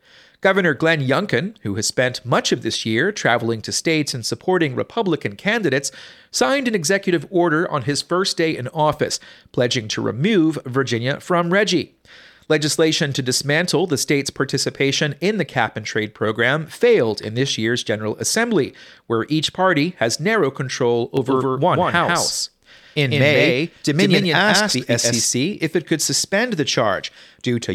Governor Glenn Youngkin, who has spent much of this year traveling to states and supporting Republican candidates, signed an executive order on his first day in office, pledging to remove Virginia from Reggie. Legislation to dismantle the state's participation in the cap and trade program failed in this year's General Assembly, where each party has narrow control over one house. In May, Dominion asked the SCC if it could suspend the charge due to